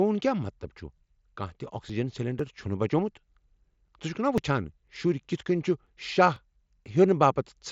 چون کیا مطلب چُھ كانہہ تہِ آکسیجن سلنڈر چھٗنہ بچومُت ؟ ژٕ چُھكھ نا وچھان شُرۍ کتھ کنۍ چھُ شَہہ ہینہ باپت